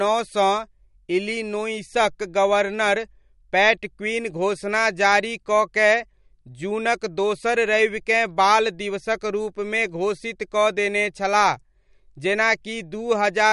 नओसँ इलिनोइसक governor Pat Quinn घोषणा जारी कऽ कए जूनक दोसर रविकेँ बाल दिवसक रूपमे घोषित कऽ देने छलाह जेना कि दू हजार